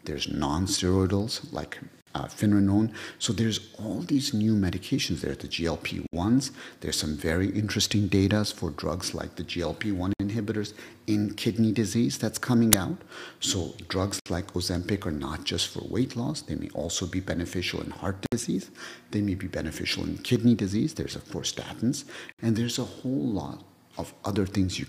there's non-steroidals like uh, So there's all these new medications. There, the GLP-1s. There's some very interesting data for drugs like the GLP-1 inhibitors in kidney disease that's coming out. So drugs like Ozempic are not just for weight loss. They may also be beneficial in heart disease. They may be beneficial in kidney disease. There's, of course, statins. And there's a whole lot of other things you